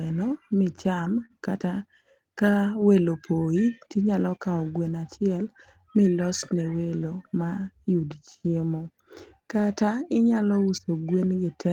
gweno micham kata ka welo poyi tinyalo kawo gweno achiel milos ne welo ma yud chiemo. Kata inyalo uso gwen gi te